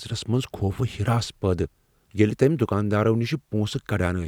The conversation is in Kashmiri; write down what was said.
بازرس منٛز خوف و ہراس پٲدٕ ییٚلہ تٔمۍ دکاندارو نشہ پونٛسہٕ کڈان